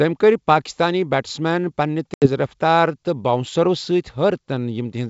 تٕم کٕرِ پاکِستٲنہِ بیٹس مین پننیہِ تیز رفتارِ تہٕ بۄنٛسرو سٕتہِ حٲرتن یِم تہنزن